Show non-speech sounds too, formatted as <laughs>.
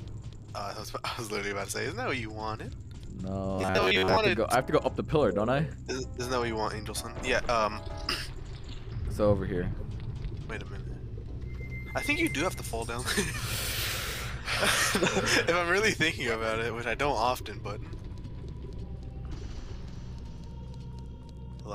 Uh, I, was, <laughs> I was literally about to say, isn't that what you wanted? No. Isn't I, that what you I wanted? Have go, I have to go up the pillar, don't I? Isn't, isn't that what you want, Angelson? Yeah, um. so <clears throat> over here. Wait a minute. I think you do have to fall down. <laughs> <laughs> if I'm really thinking about it, which I don't often, but